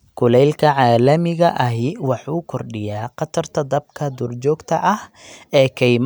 Kulaylka caalamiga ahi waxa uu kordhiyaa khatarta dabka duurjoogta ah ee kaymaha